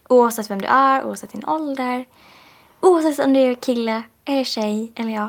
Oavsett vem du är, oavsett din ålder, oavsett om du är kille eller tjej eller ja,